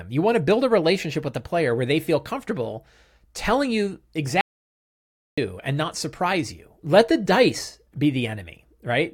them. You want to build a relationship with the player where they feel comfortable telling you exactly do and not surprise you. Let the dice be the enemy, right?